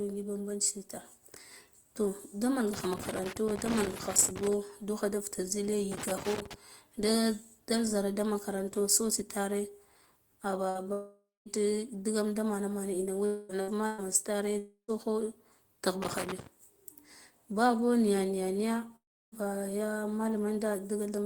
ngile banbanci tsitar toh da mangakho makaranto damanga kha subho dugha da fita zile yiga kho da dazara da makaranto so tsitare a ah baru ndigite ndigam da mane manam ina witgha nuf malami zi tsitare sokho tighba khabi babo niya niya niya nuva ya malaman nale ndigal da